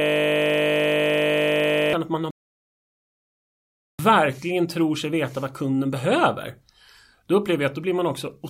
egen känner att man har verkligen tror sig veta vad kunden behöver. Då upplever jag att då blir man också